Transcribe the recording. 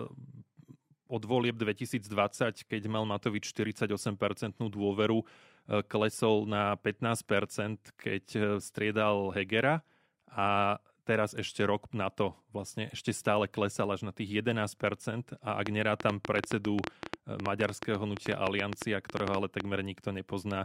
eh, od volieb 2020, keď mal Matovič 48 dôveru, eh, klesol na 15%, keď eh, striedal Hegera a teraz ešte rok na to vlastne ešte stále klesal až na tých 11% a ak nerátam predsedu e, maďarského hnutia Aliancia, ktorého ale takmer nikto nepozná,